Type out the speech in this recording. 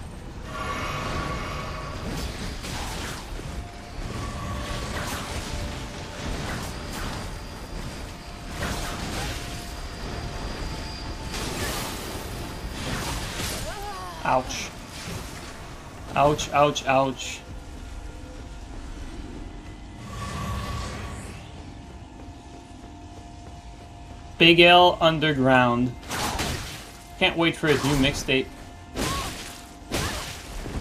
Ouch. Ouch, ouch, ouch. Big L Underground. Can't wait for his new mixtape.